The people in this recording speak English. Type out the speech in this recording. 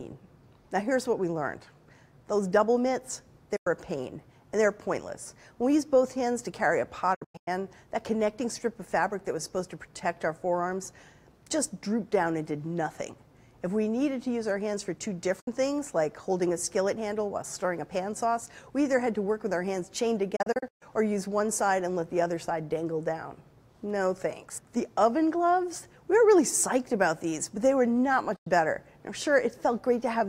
Now here's what we learned. Those double mitts, they a pain and they're pointless. When we use both hands to carry a pot or pan, that connecting strip of fabric that was supposed to protect our forearms just drooped down and did nothing. If we needed to use our hands for two different things, like holding a skillet handle while stirring a pan sauce, we either had to work with our hands chained together or use one side and let the other side dangle down. No thanks. The oven gloves, we were really psyched about these, but they were not much better. Now, sure, it felt great to have